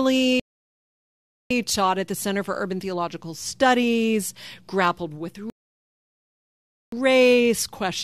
Philly, taught at the Center for Urban Theological Studies, grappled with race, questions